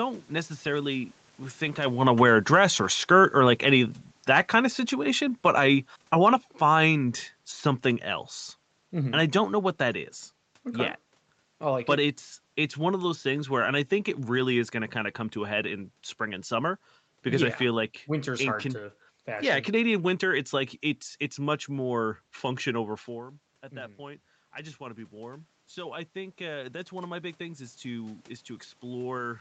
don't necessarily think i want to wear a dress or skirt or like any that kind of situation, but I I want to find something else, mm-hmm. and I don't know what that is okay. yet. I like but it. it's it's one of those things where, and I think it really is going to kind of come to a head in spring and summer because yeah. I feel like winter's hard can, to fashion. Yeah, Canadian winter, it's like it's it's much more function over form at that mm-hmm. point. I just want to be warm. So I think uh, that's one of my big things is to is to explore